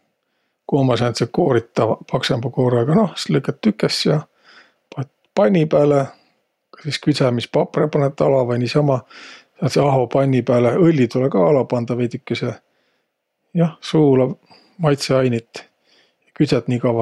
ku ummaq sääntseq kooritavaq, paksõmba koorõgaq. Noh, sis lõikat tükes ja panõt panni pääle, sis küdsämispaprõ panõt ala vai niisama sääntse ahopanni pääle. Õlli tulõ ka alaq pandaq veidükese. Jah, suula, maitsõainit. Ja küdsät niikavva,